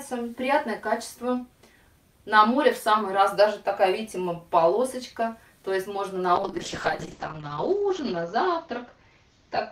приятное качество. На море в самый раз даже такая, видимо, полосочка. То есть можно на отдыхе ходить там на ужин, на завтрак. Такое